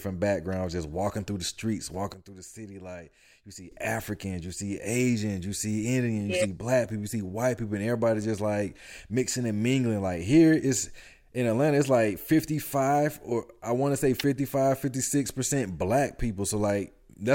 different backgrounds just walking through the streets, walking through the city. Like you see Africans, you see Asians, you see Indians, you see black people, you see white people, and everybody just like mixing and mingling. Like here is in Atlanta, it's like 55 or I want to say 55, 56% black people. So like that's